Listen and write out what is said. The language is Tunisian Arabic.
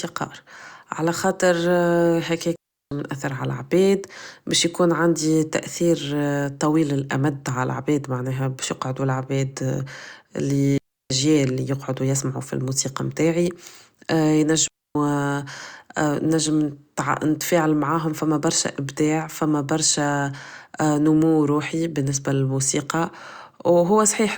موسيقار على خاطر هكاك نأثر عل عباد بش يكون تأثير طويل الامد على العباد معناها بش يقعدو العباد لأجيال يقعدو يسمعو فالموسيقى متاعي ينجمو نتفاعل معاهم فما برشا ابداع فما برشا نمو روحي بالنسبة للموسيقى و هو صحيح